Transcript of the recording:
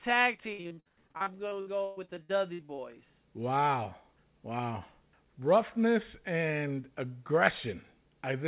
tag team, I'm gonna go with the Dudley Boys. Wow, wow, roughness and aggression. I